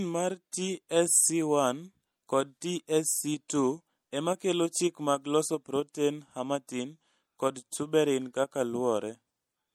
mar TSC1 kod TSC2 ema kelo chik mag loso proten harmatin kod tuberin kaka luore